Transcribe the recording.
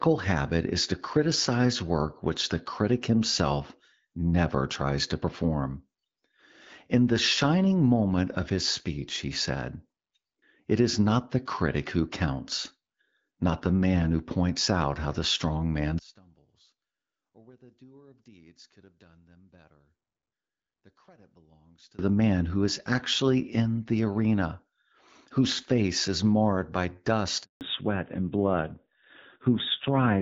habit is to criticize work which the critic himself never tries to perform. In the shining moment of his speech, he said, It is not the critic who counts, not the man who points out how the strong man stumbles, or where the doer of deeds could have done them better. The credit belongs to the man who is actually in the arena, whose face is marred by dust sweat and blood, who strives